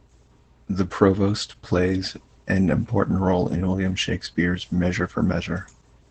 The Provost plays an important role in William Shakespeare's "Measure for Measure".